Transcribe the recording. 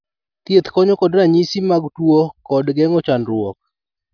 Thieth konyo kod ranyisi mag tuwo kod geng'o chandruok.